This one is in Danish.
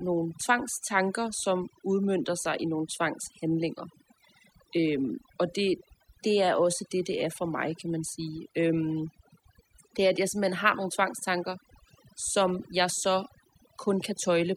nogle tvangstanker, som udmyndter sig i nogle tvangshandlinger. Øhm, og det, det er også det, det er for mig, kan man sige. Øhm, det er, at jeg simpelthen har nogle tvangstanker, som jeg så kun kan tøjle